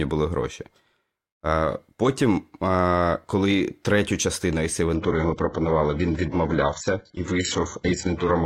були гроші. Е, потім, е, коли третю частину Ейс Вентури йому пропонували, він відмовлявся і вийшов Ейс Вентура